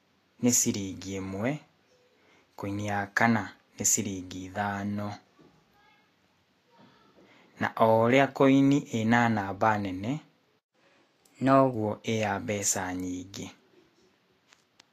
nĩ ciringi imwe. Koini ya kana nĩ ciringi ithano. Na ũria koini ĩna namba nene noguo ĩ ya mbeca nyĩngĩ.